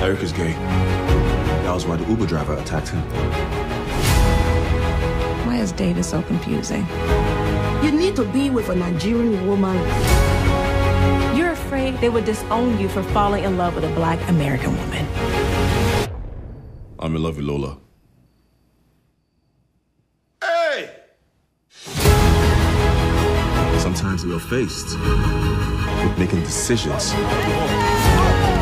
Eric is gay. That was why the Uber driver attacked him is so confusing? You need to be with a Nigerian woman. You're afraid they would disown you for falling in love with a black American woman. I'm in love with Lola. Hey! Sometimes we are faced with making decisions